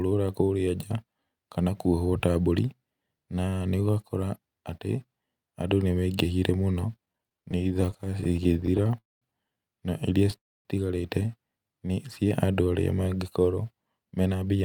kũrĩa nja kana kwohwo ta mbũri, na ũgakora, atĩ andũ nĩ maingĩhire mũno na ithaka cigĩthira na iria citigarĩte nĩ cia andũ arĩa mangĩkorwo mena mbia